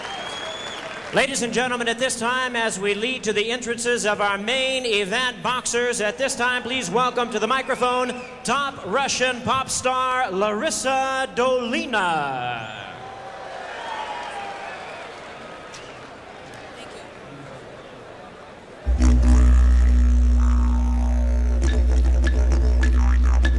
Ladies and gentlemen, at this time, as we lead to the entrances of our main event boxers, at this time, please welcome to the microphone top Russian pop star Larissa Dolina.